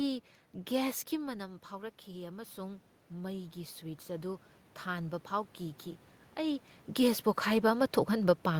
ꯒꯦꯁꯀꯤ ꯃꯅꯝ ꯐꯥꯎꯔꯛꯈꯤ ꯑꯃꯁꯨꯡ ꯃꯩꯒꯤ ꯁ꯭ꯋꯤꯆ ꯑꯗꯨ ꯊꯥꯟꯕ ꯐꯥꯎ ꯀꯤꯈꯤ ꯫ ꯑꯩ ꯒꯦꯁ ꯄꯣꯈꯥꯏꯕ ꯑꯃ ꯊꯣꯛꯍꯟꯕ